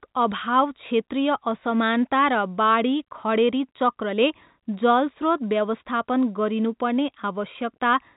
अभाव क्षेत्रीय असमानता र बाढी खडेरी चक्रले जल स्रोत व्यवस्थापन गरिनुपर्ने आवश्यकता